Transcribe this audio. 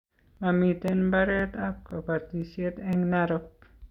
mamiten mbaretab kabatisiet eng Narok